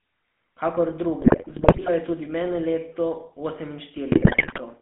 Kakor druge, vzbudilo je tudi mene leto oseminštirideseto.